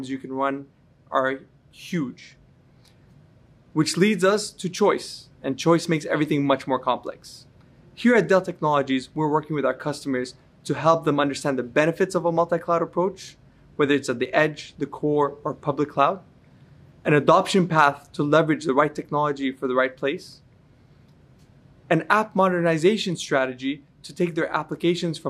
you can run are huge, which leads us to choice, and choice makes everything much more complex. Here at Dell Technologies, we're working with our customers to help them understand the benefits of a multi-cloud approach, whether it's at the edge, the core, or public cloud, an adoption path to leverage the right technology for the right place, an app modernization strategy to take their applications from